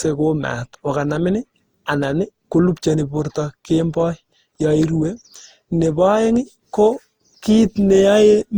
aeng ii ko